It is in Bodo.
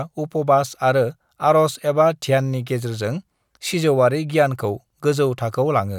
उपवास आरो आर'ज एबा ध्याननि गेजेरजों सिजौआरि गियानखौ गोजौ थाखोआव लाङो।